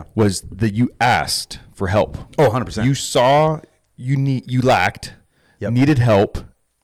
Was that you asked for help. Oh, 100%. You saw you need you lacked, yep. needed help